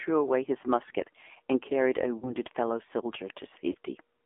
threw away his musket, and carried a wounded fellow-soldier to safety.